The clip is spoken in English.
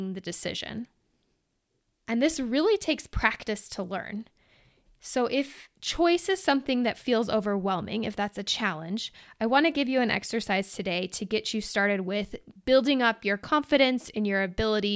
the decision. And this really takes practice to learn. So, if choice is something that feels overwhelming, if that's a challenge, I want to give you an exercise today to get you started with building up your confidence in your ability